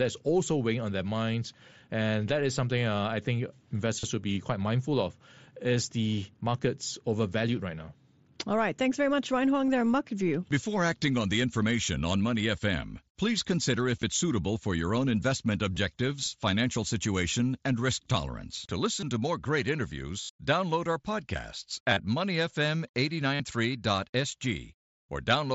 that's also weighing on their minds, and that is something uh, I think investors should be quite mindful of. Is the markets overvalued right now? All right. Thanks very much, Ryan Huang there, Market View. Before acting on the information on Money FM, please consider if it's suitable for your own investment objectives, financial situation, and risk tolerance. To listen to more great interviews, download our podcasts at moneyfm893.sg or download